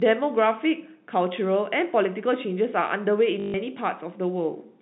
demographic cultural and political changes are underway in many parts of the world